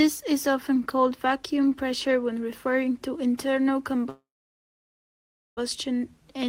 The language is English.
This is often called vacuum pressure when referring to internal combustion